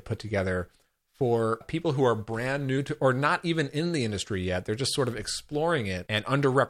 put together for people who are brand new to or not even in the industry yet. They're just sort of exploring it and